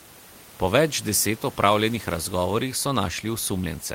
Po več deset opravljenih razgovorih so našli osumljence.